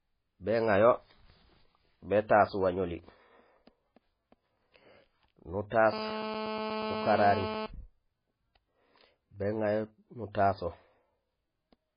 béŋayo bétaas wañoli, nutaas ukarari, béŋayo nutaso;